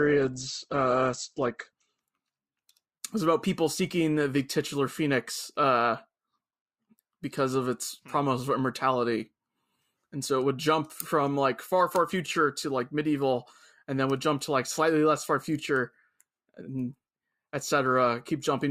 periods. Uh, like it was about people seeking the titular phoenix uh, because of its hmm. promise of immortality, and so it would jump from like far, far future to like medieval, and then would jump to like slightly less far future, and etc. Keep jumping